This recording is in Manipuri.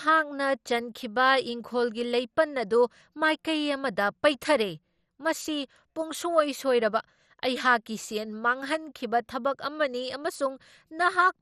ꯅꯍꯥꯛꯅ ꯆꯟꯈꯤꯕ ꯏꯪꯈꯣꯜꯒꯤ ꯂꯩꯄꯟ ꯑꯗꯨ ꯃꯥꯏꯀꯩ ꯑꯃꯗ ꯄꯩꯊꯔꯦ ꯃꯁꯤ ꯄꯨꯡꯁꯣꯏ ꯁꯣꯏꯔꯕ, ꯑꯩꯍꯥꯛꯀꯤ ꯁꯦꯟ ꯃꯥꯡꯍꯟꯈꯤꯕ ꯊꯕꯛ ꯑꯃꯅꯤ ꯑꯃꯁꯨꯡ ꯅꯍꯥꯛꯄꯨ